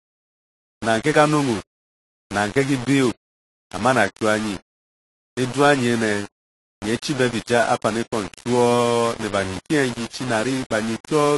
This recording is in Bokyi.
nang kanong nang ke vibe a man a ka anyi eduu, anyi eve nyi echibe eja afane uong chou ne banyi Nci ke nun chi banyi choa